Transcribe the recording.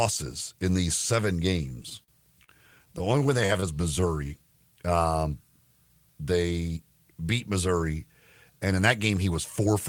losses in these seven games, the only one they have is Missouri. Um, they beat Missouri, and in that game he was four for